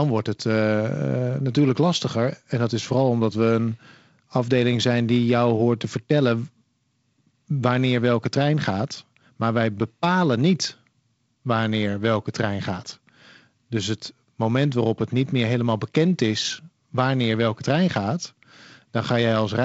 wordt het eh, eh, natuurlijk lastiger. En dat is vooral omdat we een afdeling zijn die jou hoort te vertellen wanneer welke trein gaat. Maar wij bepalen niet wanneer welke trein gaat. Dus het moment waarop het niet meer helemaal bekend is wanneer welke trein gaat, dan ga jij als